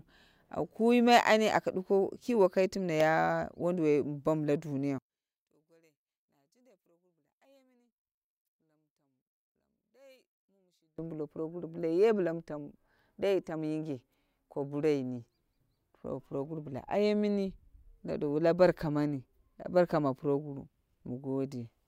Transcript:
au kayumai ane aka ɗuko ki wo kai timne ye wonduwoi mi bam la duniyau. To goroi na jindai puroguru bila ayemeni. Bila mi tamu, dai mumi shi dumbulo puroguru bila ye bila mu tamu mu yinge ko buroin na ni to pu bila ayemini la barka mani, la barka, a puroguru. Mu gode.